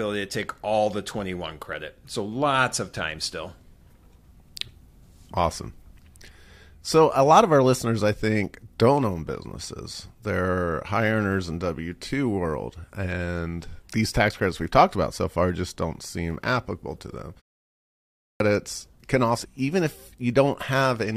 ability to take all the 21 credit. So lots of time still. Awesome. So a lot of our listeners, I think, don't own businesses. They're high earners in W two world, and these tax credits we've talked about so far just don't seem applicable to them. credits can also, even if you don't have